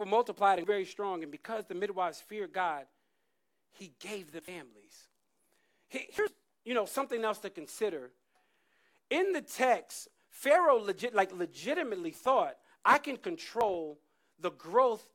multiplied very strong. And because the midwives feared God, he gave them families. Here's you know something else to consider. In the text, Pharaoh legit, like legitimately thought, I can control the growth